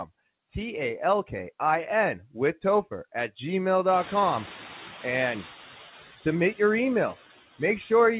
T A L K I N with Topher at gmail.com. And submit your email. Make sure